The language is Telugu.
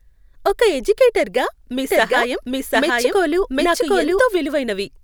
ఒక ఎడ్యుకేటర్గా మీ సహాయం, మెచ్చుకోలు నాకు ఎంతో విలువైనవి.